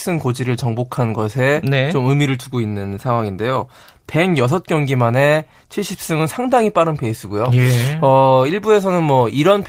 고지를 정복한 것에 네. 좀 의미를 두고 있는 상황인데요. 106경기 만에 70승은 상당히 빠른 페이스고요. 예. 어, 1부에서는 뭐 이런